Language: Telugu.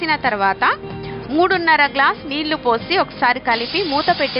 తర్వాత మూడున్నర గ్లాస్ నీళ్లు పోసి ఒకసారి కలిపి మూత పెట్టేసి